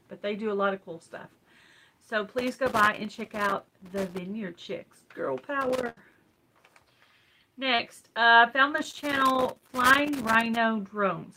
but they do a lot of cool stuff. So please go by and check out the Vineyard Chicks. Girl power. Next, uh, I uh, found this channel, Flying Rhino Drones.